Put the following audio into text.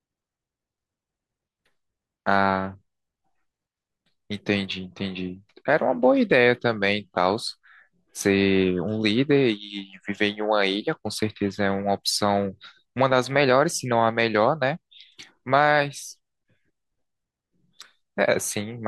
Ah, entendi, entendi. Era uma boa ideia também, tal. Ser um líder e viver em uma ilha, com certeza é uma opção, uma das melhores, se não a melhor, né? Mas, é, sim,